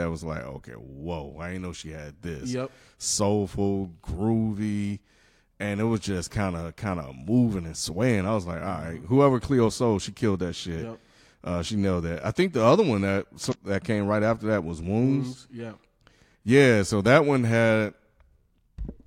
was like, okay, whoa, I didn't know she had this. Yep. Soulful, groovy, and it was just kind of kind of moving and swaying. I was like, all right, whoever Cleo Sol, she killed that shit. Yep. Uh, she know that. I think the other one that so that came right after that was Wounds. Wounds yeah. Yeah, so that one had